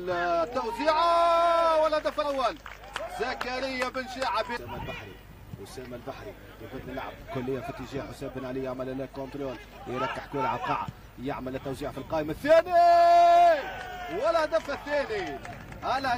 آه، توزيعة والهدف الأول زكريا بن شعبي أسامة البحري أسامة البحري يبدل اللعب كلية في اتجاه حسام بن علي يعمل الكونترول يركح كرة على القاعة يعمل التوزيع في القائم الثاني الهدف الثاني